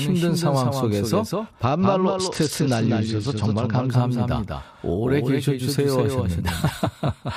힘든 상황 속에서 반말로 스트레스 날려주셔서 정말 감사합니다. 오래 계셔주세요 하셨는데.